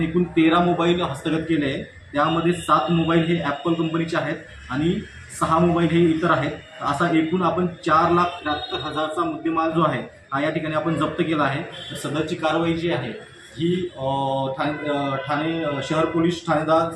एकूण तेरा मोबाईल हस्तगत केले आहे त्यामध्ये सात मोबाईल हे ॲपल कंपनीचे आहेत आणि सहा मोबाईल हे इतर आहेत असा एकूण आपण चार लाख त्र्याहत्तर हजारचा मुद्देमाल जो आहे हा या ठिकाणी आपण जप्त केला आहे सदरची कारवाई जी आहे ही ठाणे ठाणे शहर पोलीस ठाणेदार